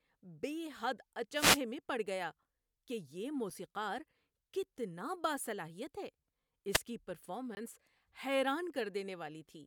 بے حد اچنبھے میں پڑ گیا کہ یہ موسیقار کتنا باصلاحیت ہے۔ اس کی پرفارمینس حیران کر دینے والی تھی۔